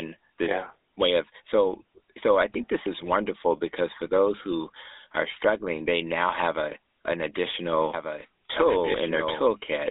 in this yeah. way of so so I think this is wonderful because for those who are struggling, they now have a an additional tool in their toolkit.